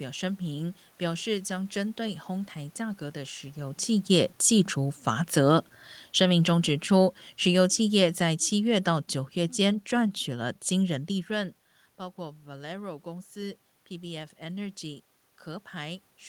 表声明，表示将针对哄抬价格的石油企业剔出罚则。声明中指出，石油企业在七月到九月间赚取了惊人利润，包括 Valero 公司、PBF Energy、壳牌、雪